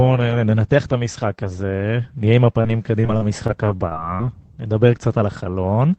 ננתח את המשחק הזה, נהיה עם הפנים קדימה למשחק הבא, נדבר קצת על החלון,